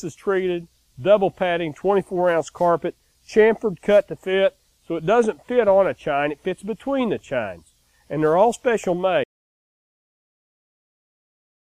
treated, double padding, 24 ounce carpet, chamfered cut to fit. So it doesn't fit on a chine, it fits between the chines. And they're all special made. fit.